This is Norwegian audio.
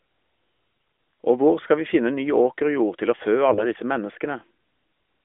Og hvor skal vi finne ny åkerjord til å fø alle disse menneskene?